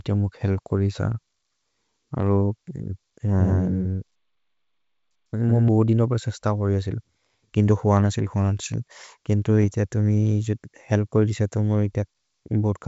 इते अमुक् हेल्प् कोरि स। मोइ बोहु दिनौप सस्त करिओ सिलो। केन्तो हुअन सिलो, हुअन सिलो। केन्तो इते तुमि हेल्प् कोरि स। तुमगि इते बोर्